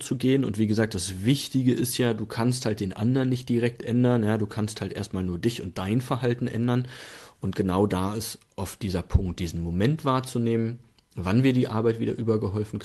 umzugehen. Und wie gesagt, das Wichtige ist ja, du kannst halt den anderen nicht direkt ändern. Ja, du kannst halt erstmal nur dich und dein Verhalten ändern. Und genau da ist oft dieser Punkt, diesen Moment wahrzunehmen, wann wir die Arbeit wieder übergeholfen